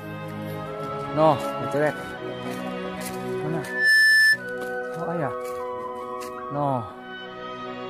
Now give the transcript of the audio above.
no baca dewek mana oh ayah no